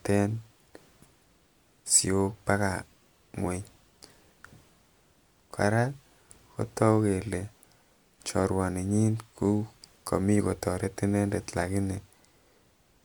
siok bakaa ngweny, koraa kotogu kele choruaninyin ko komi kotoret inendet lakini